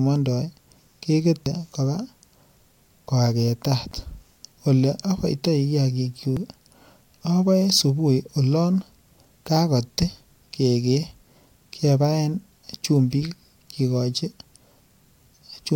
mondoi kegete koba ko agetat Ole aboitoi kiagikyuk aboe subuhi kakoti kegee keboen